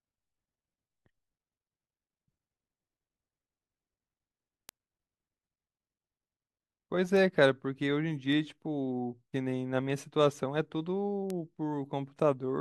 Pois é, cara, porque hoje em dia, tipo, que nem na minha situação, é tudo por computador,